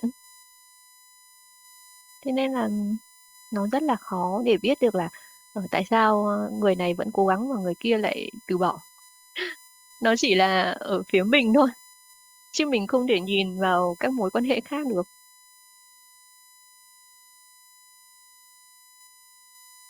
thế nên là nó rất là khó để biết được là ờ, tại sao ờ, người này vẫn cố gắng mà người kia lại từ bỏ nó chỉ là ở phía mình thôi chứ mình không thể nhìn vào các mối quan hệ khác được